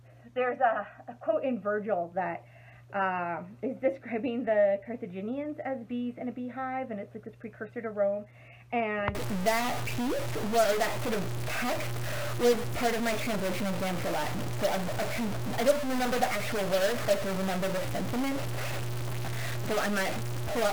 there's a, a, quote in Virgil that uh, is describing the Carthaginians as bees in a beehive, and it's like this precursor to Rome. And that piece, or that sort of text, was part of my translation exam for Latin. So I've, I've kind of, I don't remember the actual words, but I sort of remember the sentiment. So I might pull out